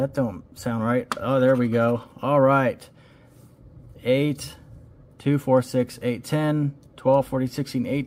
That don't sound right. Oh, there we go. All right. 8, 2, 4, 6, 8, 10, 12, 14, 16, 18,